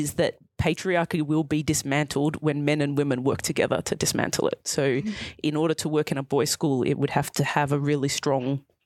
that patriarchy will be dismantled when men and women work together to dismantle it. So, mm-hmm. in order to work in a boys' school, it would have to have a really strong